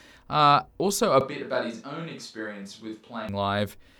uh, also a bit about his own experience with playing live,